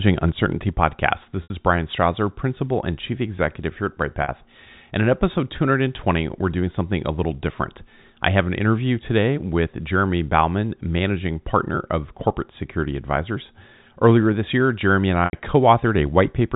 Uncertainty podcast. This is Brian Strauser, Principal and Chief Executive here at Brightpath. And in episode 220, we're doing something a little different. I have an interview today with Jeremy Baumann, Managing Partner of Corporate Security Advisors. Earlier this year, Jeremy and I co authored a white paper